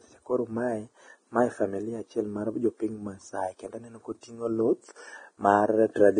cha . Koro ma familia achiel mar jopiny masai kendo aneno koting'o luth mar